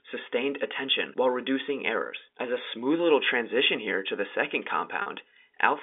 sustained attention while reducing errors. As a smooth little transition here to the second compound, Alpha